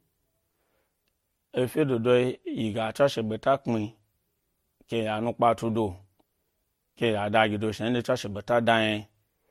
Efye dodo yi, yi ga twashe ɓeta kpmi key a nukpa tu do koya da gido, shna nɗɓye tswashe ɓeta da yna.